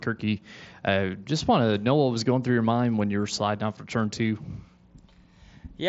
Albuquerque. Uh, just want to know what was going through your mind when you were sliding off for turn two. Yeah,